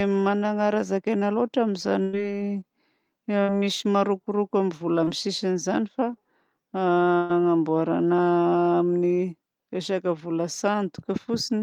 magnana raha zakaina loatra aho amin'izany misy marokoroko amin'ny vola amin'ny sisiny zany fa hanamboarana amin'ny resaka vola sandoka fotsiny